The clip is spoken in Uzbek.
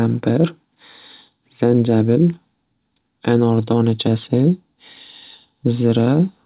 qalampir, zanjabil, anor donachasi, zira